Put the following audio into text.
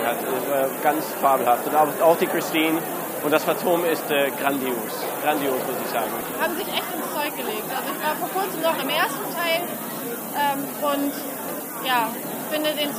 hat. Es war ganz fabelhaft. Und auch die Christine. Und das Phantom ist äh, grandios. Grandios, muss ich sagen. Haben sich echt ins Zeug gelegt. Also ich war vor kurzem noch im ersten Teil ähm, und ja, finde den